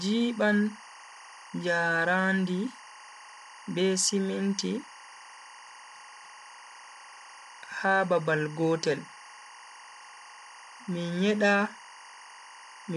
jiban njaraandi be siminti ha babal gotel, mi nyeda mi